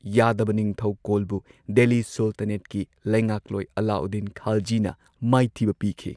ꯌꯥꯗꯕ ꯅꯤꯡꯊꯧꯀꯣꯜꯕꯨ ꯗꯦꯜꯂꯤ ꯁꯨꯜꯇꯥꯅꯦꯠꯀꯤ ꯂꯩꯉꯥꯛꯂꯣꯏ ꯑꯂꯥꯎꯗꯤꯟ ꯈꯥꯜꯖꯤꯅ ꯃꯥꯏꯊꯤꯕ ꯄꯤꯈꯤ꯫